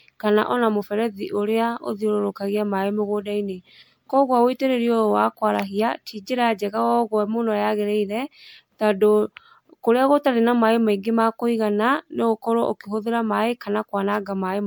kana ona mũberethi ũrĩa ũthiororokagia maĩ mũgũnda-inĩ. Koguo ũitĩrĩria ũyũ wa kwarahia nĩ njĩra njega ũguo mũno yagĩrĩire tondũ kũrĩa gũtarĩ na maĩ maingĩ ma Kũigana no ũkorwo ũkĩhũthĩra maĩ kana kwananga maĩ